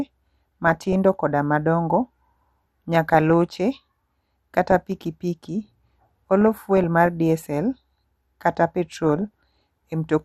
matindo koda madongo nyaka loche kata pikipiki olo fuel mar diesel kata petrol e mtokni